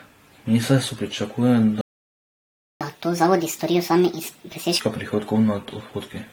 Ministrstvo pričakuje, da to zavodi storijo sami iz presežka prihodkov nad odhodki.